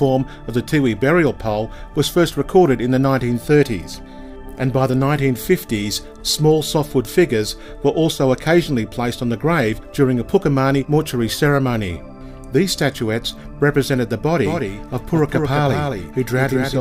form of the Tiwi burial pole was first recorded in the 1930s and by the 1950s, small softwood figures were also occasionally placed on the grave during a Pukamani mortuary ceremony. These statuettes represented the body of Purakapali, who drowned himself